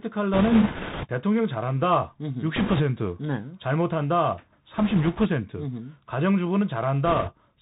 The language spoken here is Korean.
칼라는 대통령 잘한다 으흠. 60%, 네. 잘못한다 36%, 으흠. 가정주부는 잘한다